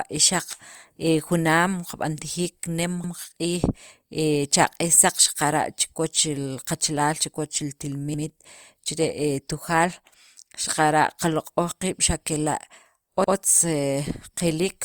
ixaq junaam qab'antajiik, nemqaq'iij he cha q'iij saq xaqara' chi kiwach qachalaal chi kiwach li tinimet chire' he Tujaal xaqara' qaloq'oj qiib', xa' kela' otz he qiliik,